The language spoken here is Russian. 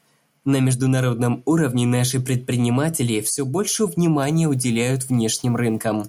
На международном уровне наши предприниматели все больше внимания уделяют внешним рынкам.